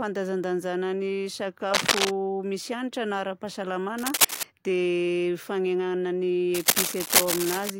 fandanjandanjana ny sakafo misy hanitra na ara-pahasalamana dia ny fagnenana ny episy atao aminazy.